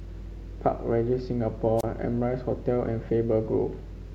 Park Regis Singapore Amrise Hotel and Faber Grove